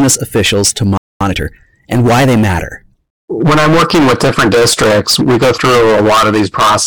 officials to monitor and why they matter when I'm working with different districts, we go through a lot of these